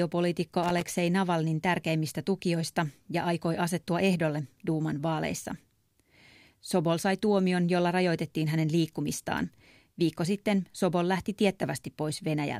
oppositiopoliitikko Aleksei Navalnin tärkeimmistä tukijoista ja aikoi asettua ehdolle Duuman vaaleissa. Sobol sai tuomion, jolla rajoitettiin hänen liikkumistaan. Viikko sitten Sobol lähti tiettävästi pois Venäjältä.